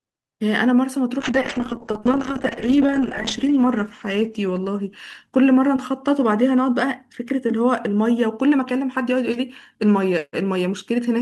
يعني انا مرسى مطروح ده احنا خططنا لها تقريبا عشرين مره في حياتي والله كل مره نخطط وبعديها نقعد بقى فكره اللي هو الميه وكل ما اكلم حد يقعد يقول لي الميه الميه مشكله هناك